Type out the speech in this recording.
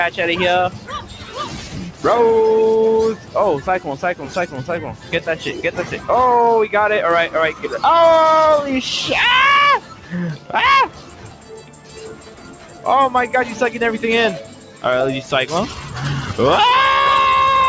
trash out of here. Rose. Oh, cyclone, cyclone, cyclone, cyclone. Get that shit. Get that shit. Oh, we got it. All right, all right. Get it. Holy shit. Ah! ah! Oh my god, you're sucking everything in. All right, you cyclone. Ah!